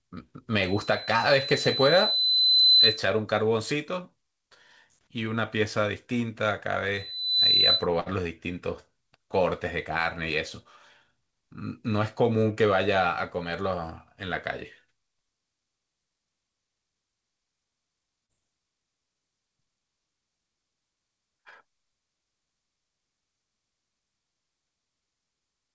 m- me gusta cada vez que se pueda echar un carboncito y una pieza distinta cada vez, ahí a probar los distintos cortes de carne y eso. N- No es común que vaya a comerlos en la calle.